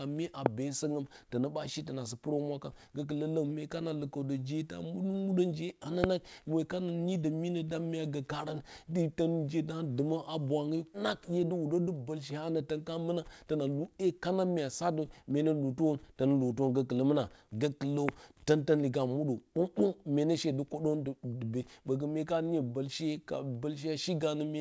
kan mye a besoungm tonə bashi tona sɨ purohuma kan gokɨlə longu mye kana lokatrundə je ta mudə je hananang hue kana nidə mai nə dam mue gə karən di je darə dumə habwange hananange mye dɨ wudə dɨ bolshe a hanə ton kaa mina tona lu hee kana mya sa dɨ mye naturjn lubɨrən ton lufirən gokilə mɨna gokɨlə ton ton giga mudə bonbon mye nə she dɨ kodə an dɨ be ɓogə myekan niyo bolshe va bolshe a shi ganə mus